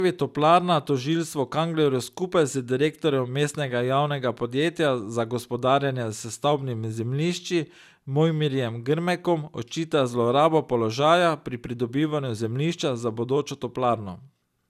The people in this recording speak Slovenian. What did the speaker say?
Toplarna tožilstvo Kanglerju skupaj z direktorjem mestnega javnega podjetja za gospodarjenje s stavbnimi zemljišči Mojmirjem Grmekom očita zlorabo položaja pri pridobivanju zemljišča za bodočo toplarno.